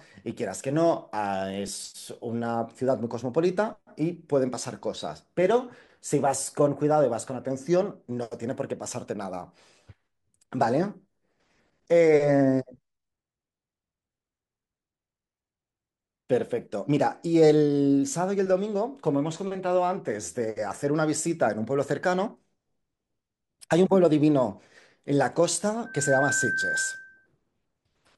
y quieras que no, ah, es una ciudad muy cosmopolita y pueden pasar cosas, pero si vas con cuidado y vas con atención, no tiene por qué pasarte nada, ¿vale? Eh, perfecto. Mira, y el sábado y el domingo, como hemos comentado antes de hacer una visita en un pueblo cercano, Hay un pueblo divino en la costa que se llama Sitges.